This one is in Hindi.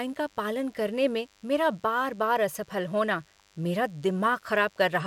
का पालन करने में मेरा बार बार असफल होना मेरा दिमाग खराब कर रहा